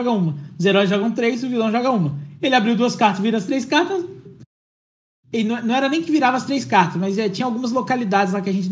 joga uma. Os heróis jogam três, o vilão joga uma. Ele abriu duas cartas, vira as três cartas, e não, não era nem que virava as três cartas, mas é, tinha algumas localidades lá que a gente